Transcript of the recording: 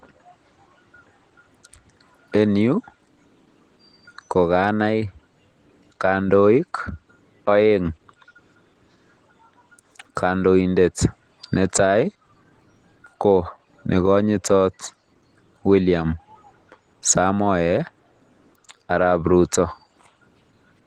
En yu ko kanai kandoik aeng. Kandoindet netai ko nekonyitot William Somoe Arap Rutto.